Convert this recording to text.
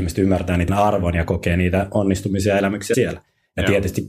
ihmiset ymmärtää niiden arvon ja kokee niitä onnistumisia ja elämyksiä siellä. Ja Joo. tietysti